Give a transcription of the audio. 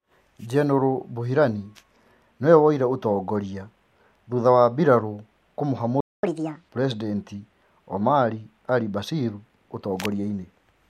Jenerali Buhran niwe woyire utongoria thutha wa mbiraru kumuhamurithia president Omar al-Bashir utongoria-ini.